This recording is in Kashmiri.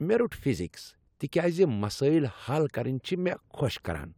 مےٚ روٚٹ فزیٖکس تہ کیٛاز مسٲیل ہل کرٕنۍ چھ مےٚ خۄش کران۔